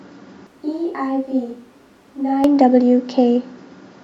E I V nine W K